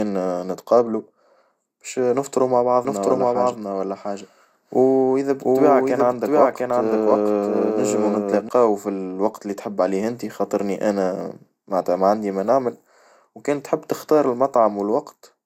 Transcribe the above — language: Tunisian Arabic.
نتقابلو، وش نفطرو مع بعضنا ولا حاجة، وإذا بالطبيعة كان عندك وقت نجم ونتلاقاو في الوقت اللي تحب عليه نتي خاطرني أنا معنتها ما عندي ما نعمل وكان تحب تختار المطعم والوقت